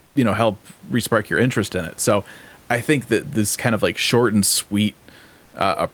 you know help respark your interest in it so i think that this kind of like short and sweet uh,